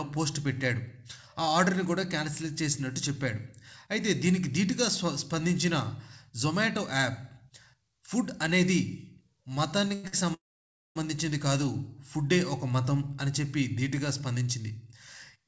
post పెట్టాడు ఆ ఆర్డర్ని కూడా క్యాన్సిల్ చేసినట్టు చెప్పాడు అయితే దీనికి ధీటుగా స్పందించిన జొమాటో యాప్ ఫుడ్ అనేది మతానికి సంబంధించింది కాదు ఫుడ్డే ఒక మతం అని చెప్పి ధీటుగా స్పందించింది